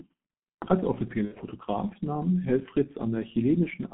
Als offizieller Fotograf nahm Helfritz an der chilenischen